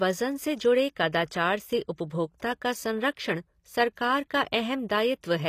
वज़न से जुड़े कदाचार से उपभोक्ता का संरक्षण सरकार का अहम दायित्व